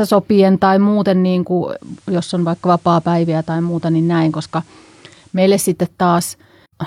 sopien tai muuten, niin kuin, jos on vaikka vapaa päiviä tai muuta, niin näin, koska meille sitten taas